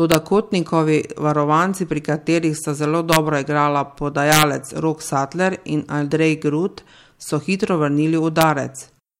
Toda Kotnikovi varovanci, pri katerih sta zelo dobro igrala podajalec Rok Satler in Andrej Grut, so hitro vrnili udarec.